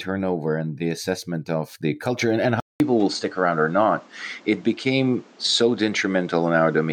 turnover and the assessment of the culture and, and how people will stick around or not, it became so detrimental in our domain,